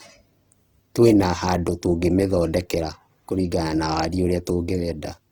twĩna handũ tũngĩmĩthondekera kũringana na wariĩ ũrĩa tũrenda.